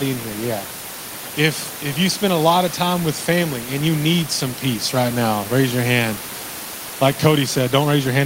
in here, yeah. If if you spend a lot of time with family and you need some peace right now, raise your hand like Cody said, don't raise your hand